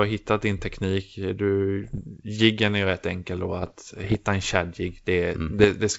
har hittat din teknik, du, jiggen är ju rätt enkel då att hitta en shadjig, det, mm. det, det skulle